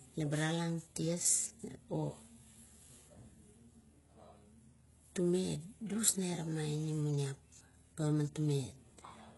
laba talang ties, odus nairap ma inamanip, ga tume